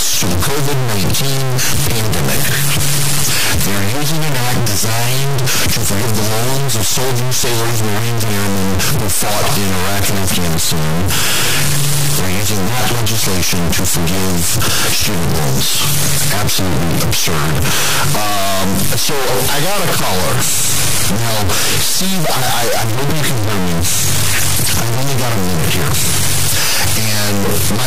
to the COVID 19 pandemic. They're using an act designed to forgive the loans of soldiers, sailors, Marines, and airmen who fought in Iraq and Afghanistan. They're using that legislation to forgive student loans. Absolutely absurd. Um, so I got a caller. Now, Steve, I, I, I hope you can hear me. I've only got a minute here. And my